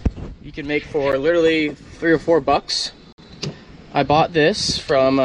You can make for literally three or four bucks. I bought this from,